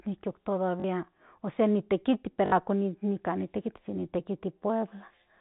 todavía ni tekiti pero aki nikan nitekiti puebla